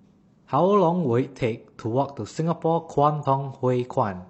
How Long Will IT Take to Walk to Singapore Kwangtung Hui Kuan